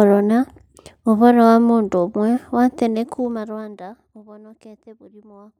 Corona: Ũhoro wa mũndũ ũmwe wa tene kuuma Rwanda ũhonokete mũrimũ wa